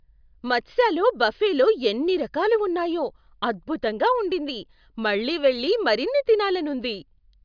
మత్స్యలో బఫేలో ఎన్ని రకాలు ఉన్నాయో, అద్భుతంగా ఉండింది! మళ్ళీ వెళ్ళి మరిన్ని తినాలనుంది.